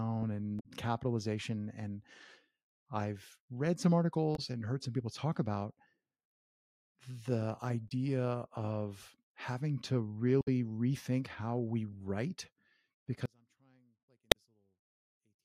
down and capitalization. And I've read some articles and heard some people talk about the idea of having to really rethink how we write because I'm trying, like in this little 18